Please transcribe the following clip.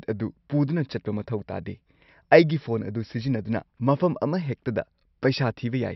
ꯑꯗꯨ ꯄꯨꯗꯨꯅ ꯆꯠꯄ ꯃꯊꯧ ꯇꯥꯗꯦ꯫ ꯑꯩꯒꯤ ꯐꯣꯟ ꯑꯗꯨ ꯁꯤꯖꯤꯟꯅꯗꯨꯅ ꯃꯐꯝ ꯑꯃꯍꯦꯛꯇꯗ ꯄꯩꯁꯥ ꯊꯤꯕ ꯌꯥꯏ꯫